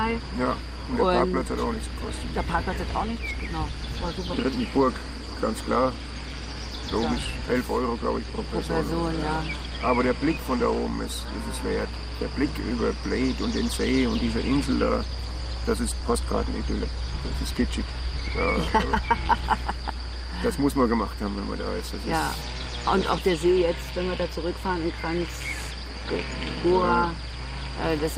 Ja, und der und Parkplatz hat auch nichts gekostet. Der Parkplatz hat auch nichts, genau. Das war super Eintritt in die Burg, ganz klar. Logisch, ja. 11 Euro glaube ich pro Person. Pro Person ja. Aber der Blick von da oben ist, ist es wert. Der Blick über Blade und den See und diese Insel da, das ist Postkartenidylle. Das ist kitschig. Ja, das muss man gemacht haben, wenn man da ist. Das ja. Ist und auch der See jetzt, wenn wir da zurückfahren in Kranz, Gora, äh, das